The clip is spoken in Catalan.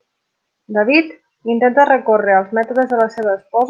David intenta recórrer als mètodes de la seva esposa